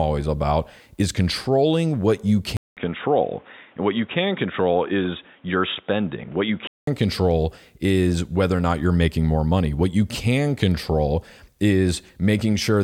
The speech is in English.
always about is controlling what you can control. And what you can control is your spending. What you can control is whether or not you're making more money. What you can control is making sure